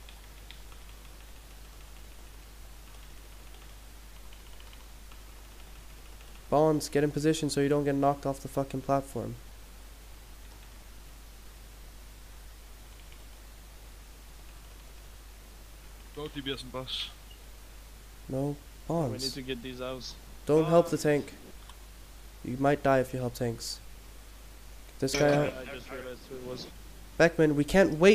Bonds, get in position so you don't get knocked off the fucking platform. Go DPS and bus. No. Pawns. We need to get these out. Don't help the um, tank. You might die if you help tanks. Get this guy out. I just realized who it was. Beckman, we can't wait